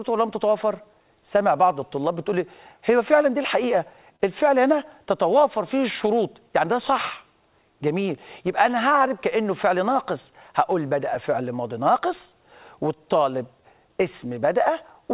ولم تتوافر سامع بعض الطلاب بتقول لي هي فعلا دي الحقيقة الفعل هنا تتوافر فيه الشروط يعني ده صح جميل يبقى أنا هعرف كأنه فعل ناقص هقول بدأ فعل ماضي ناقص والطالب اسم بدأ